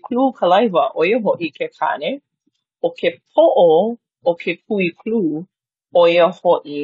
kolūkalaiwa ʻo ia hoʻi ke kāne. ʻO ke poʻo o ke kui kolū ʻo ia hoʻi